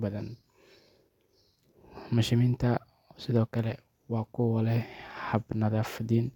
badan. Mashiinnada sidoo kale waa kuwo leh hab-nadiifin